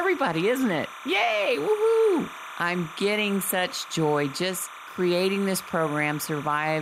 everybody, isn't it? Yay! Woohoo! I'm getting such joy just creating this program, Survive